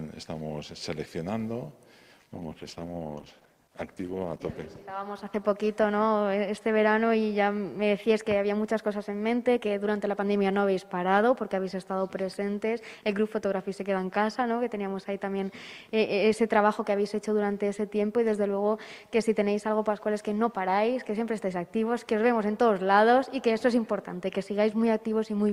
estamos seleccionando. Vamos, que estamos activo a tope. Estábamos hace poquito, ¿no? Este verano y ya me decías que había muchas cosas en mente, que durante la pandemia no habéis parado porque habéis estado presentes, el Grupo Fotografía se queda en casa, ¿no? Que teníamos ahí también eh, eh, ese trabajo que habéis hecho durante ese tiempo y desde luego que si tenéis algo, Pascual, es que no paráis, que siempre estáis activos, que os vemos en todos lados y que eso es importante, que sigáis muy activos y muy